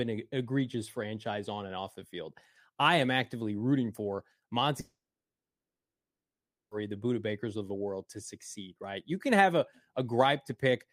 been an egregious franchise on and off the field. I am actively rooting for Monti Murray, the Budda Bakers of the world to succeed, right? You can have a, a gripe to pick